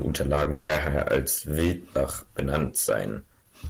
Unterlagen daher als "Wildbach" benannt sein.